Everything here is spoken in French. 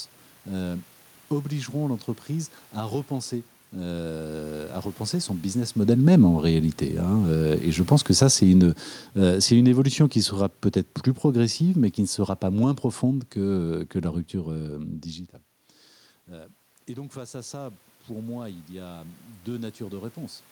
obligeront l'entreprise à repenser euh, à repenser son business model même en réalité. Hein. Euh, et je pense que ça, c'est une, euh, c'est une évolution qui sera peut-être plus progressive, mais qui ne sera pas moins profonde que, que la rupture digitale. et donc face à ça, pour moi, il y a deux natures de réponse.